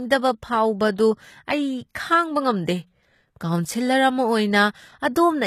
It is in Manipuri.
ꯍꯩꯅꯤꯡꯗꯕ ꯐꯥꯎꯕ ꯑꯗꯨ ꯑꯩ ꯈꯥꯡꯕ ꯉꯝꯗꯦ꯫ ꯀꯥꯎꯟꯁꯦꯂꯔ ꯑꯃ ꯑꯣꯏꯅ, ꯑꯗꯣꯝꯅ